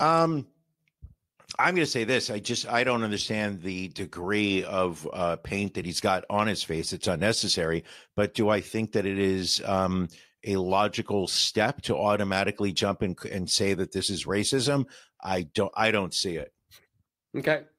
Um, I'm going to say this. I just I don't understand the degree of uh, paint that he's got on his face. It's unnecessary. But do I think that it is um, a logical step to automatically jump and, and say that this is racism? I don't. I don't see it. Okay,